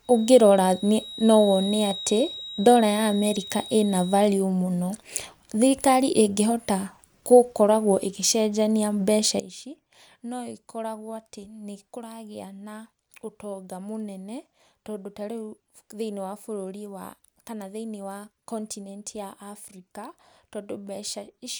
ũngĩrora no wone atĩ, ndora ya Amerika ina value mũno. Thirikari ĩngĩhota gũkoragwo ĩgĩcenjania mbeca ici no ikoragwo atĩ nĩkũragĩa na ũtonga mũnene, tondũ tarĩu thĩiniĩ wa bururi wa kana thĩiniĩ wa continent ya Africa, tondũ mbeca icio